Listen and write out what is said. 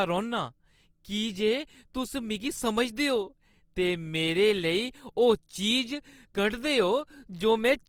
रौह्‌न्नां की जे तुस मिगी समझदे ओ ते मेरे लेई ओह् चीज कढदे ओ जो में